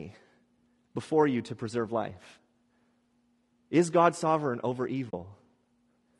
me before you to preserve life. Is God sovereign over evil?